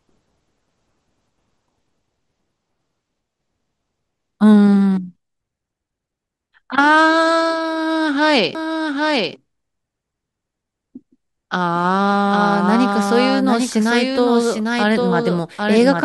うーん。ああ、はい。ああ、何かそういうのをしないと、あれ、まあでも映画